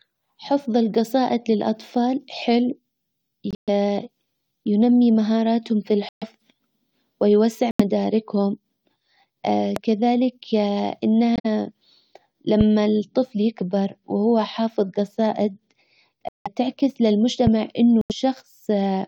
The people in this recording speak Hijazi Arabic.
حفظ الجصائد للاطفال حلو ينمي مهاراتهم في الحفظ ويوسع مداركهم كذلك انها لما الطفل يكبر وهو حافظ جصائد تعكس للمجتمع انه شخص